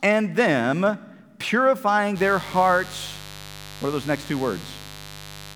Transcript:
and them, purifying their hearts. What are those next two words?